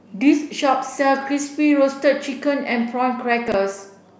this shop sell crispy roasted chicken with prawn crackers